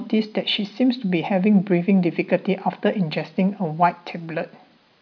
noticed that she seemed to be having breathing difficulties after ingesting a white tablet